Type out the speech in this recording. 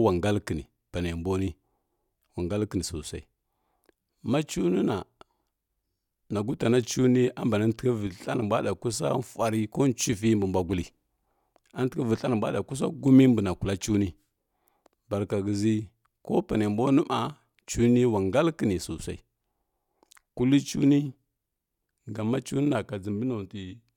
wa ngallə kəni pa nə mbwa nwi wa ngallə kəni sosai ma cunə na gutana cuni ambani thalghal valghal thla nə mbwa ɗa mbi kusa fuary ko cunfi mbə mbwa gulli a thəghə vi thla nə mbwa da kusa gumi nbəna kulla cuni barka həʒəghə ko pa nə mbwa nwi ma cuni wa ngalli kəni sosai kullə cuni ma cunə na ka dʒəmbi